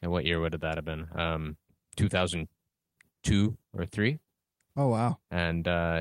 and what year would that have been? Um, 2002 or three. Oh wow! And uh,